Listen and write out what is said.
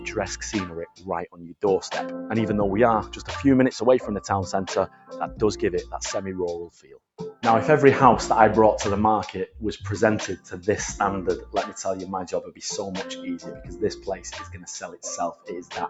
picturesque scenery right on your doorstep. And even though we are just a few minutes away from the town centre, that does give it that semi-rural feel. Now, if every house that I brought to the market was presented to this standard, let me tell you, my job would be so much easier because this place is gonna sell itself. It is that